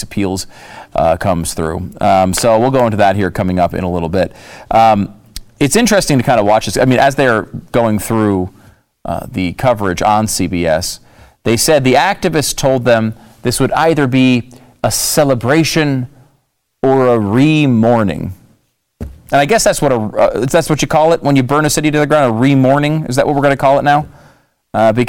appeals uh, comes through. Um, so we'll go into that here coming up in a little bit. Um, it's interesting to kind of watch this. I mean, as they're going through uh, the coverage on CBS, they said the activists told them this would either be a celebration or a re-mourning. And I guess that's what a uh, that's what you call it when you burn a city to the ground. A re-mourning is that what we're going to call it now? Uh,